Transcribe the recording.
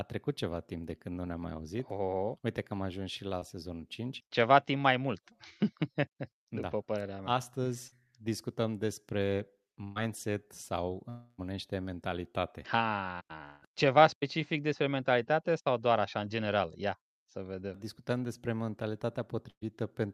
trecut ceva timp de când nu ne-am mai auzit. Oh. Uite că am ajuns și la sezonul 5. Ceva timp mai mult, da. după da. părerea mea. Astăzi discutăm despre mindset sau în românește mentalitate. Ha! Ceva specific despre mentalitate sau doar așa în general? Ia, să vedem. Discutăm despre mentalitatea potrivită pentru